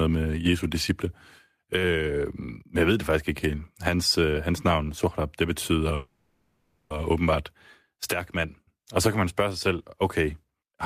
noget med Jesu disciple. Øh, men jeg ved det faktisk ikke helt. Hans, øh, hans navn, Sohrab, det betyder åbenbart stærk mand. Og så kan man spørge sig selv, okay,